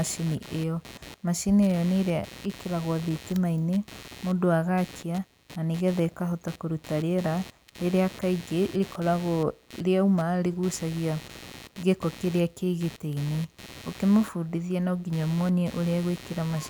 macini ĩyo. Macini ĩyo nĩ ĩrĩa ĩkĩragwo thitima-inĩ, mũndũ agakia na nĩ getha ĩkahota kũruta rĩera rĩrĩa kaingĩ rĩkoragwo rĩauma rĩgucagia gĩko kĩrĩa kĩ gĩtĩ-inĩ. Ũkĩmũbundithia no nginya ũmuonie ũrĩa egũĩkĩra